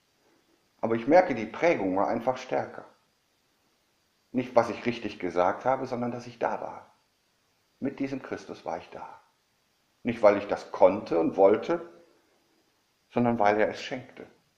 Aber ich merke, die Prägung war einfach stärker. Nicht, was ich richtig gesagt habe, sondern dass ich da war. Mit diesem Christus war ich da. Nicht, weil ich das konnte und wollte, sondern weil er es schenkte.